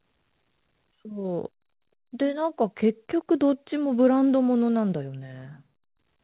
そう。で、なんか結局どっちもブランドものなんだよね。